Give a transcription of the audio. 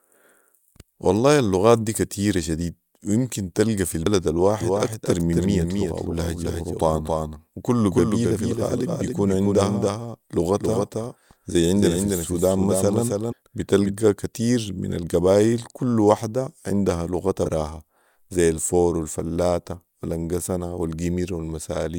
والله اللغات دي كتيرة شديد وامكن تلقى في البلد الواحد اكتر من ميه لغه و لهجه ورطانه وكل قبيله في الغالب بيكون عندها لغتها ذي عندنا في السودان مثلا بتلقي كتير من القبايل كل واحده عندها لغتها براها ،ذي الفور والفلاته والانقسنا والقمر والمساليت